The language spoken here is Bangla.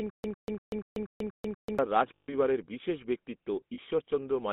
শচীনকর্তার রাজ পরিবারের বিশেষ ব্যক্তিত্ব ঈশ্বরচন্দ্র